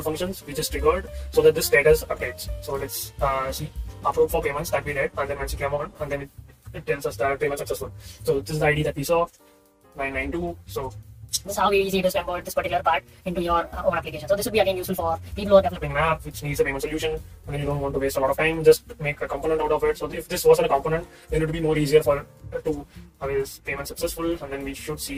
Functions which is triggered so that this status updates. So let's uh, see approve for payments that we did and then once you click on and then it, it tells us that payment successful. So this is the ID that we saw 992. So this is how easy it is to embed this particular part into your uh, own application. So this would be again useful for people who are developing an app which needs a payment solution and you don't want to waste a lot of time, just make a component out of it. So if this wasn't a component, then it would be more easier for uh, to have this payment successful and then we should see